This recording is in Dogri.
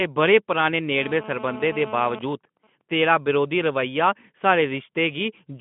बʼरें पराने नेड़में सरबंधें दे बावजूद तेरा बरोधी रवेइया साढ़े रिश्ते गी